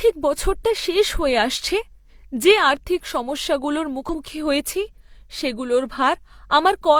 বছরটা শেষ হয়ে আসছে, যে আর্থিক সমস্যাগুলোর মুখোমুখি হয়েছি সেগুলোর ভার আমার কর